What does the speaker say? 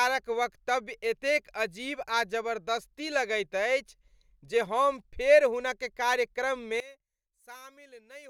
वक्तव्य एतेक अजीब आ जबरदस्ती लगैत अछि जे हम फेर हुनक कार्यक्रममे शामिल नहि